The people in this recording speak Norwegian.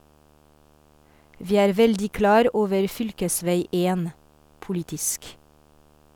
- Vi er veldig klar over fylkesvei 1 - politisk.